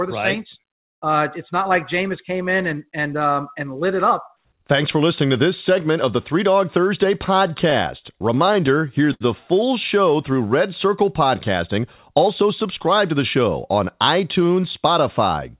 the right. Saints. Uh, it's not like Jameis came in and and um, and lit it up. Thanks for listening to this segment of the Three Dog Thursday podcast. Reminder hear the full show through Red Circle Podcasting. Also, subscribe to the show on iTunes, Spotify,